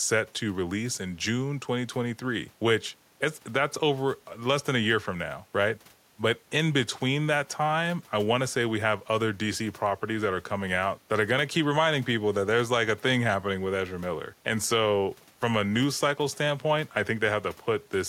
set to release in June 2023, which it's, that's over less than a year from now, right? But in between that time, I want to say we have other DC properties that are coming out that are going to keep reminding people that there's like a thing happening with Ezra Miller. And so, from a news cycle standpoint, I think they have to put this